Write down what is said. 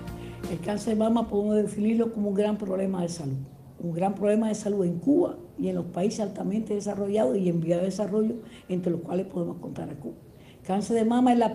El cáncer de mama podemos definirlo como un gran problema de salud, un gran problema de salud en Cuba y en los países altamente desarrollados y en vía de desarrollo, entre los cuales podemos contar a Cuba. Cáncer de mama es la